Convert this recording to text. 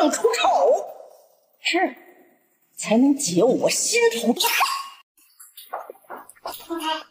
众出丑，这才能解我心头之恨。总裁，